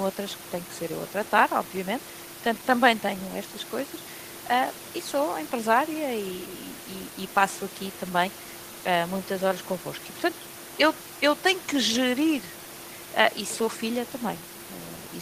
outras que tenho que ser eu a tratar, obviamente. Portanto, também tenho estas coisas uh, e sou empresária e, e, e passo aqui também uh, muitas horas convosco. E, portanto, eu, eu tenho que gerir ah, e sou filha também. Uh, e